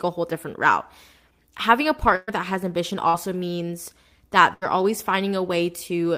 a whole different route. Having a partner that has ambition also means that they're always finding a way to